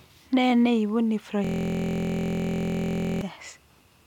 Nee neibu nephrogenic insipidus?